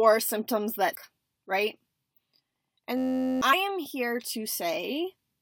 or symptoms that suck, right? And I am here to say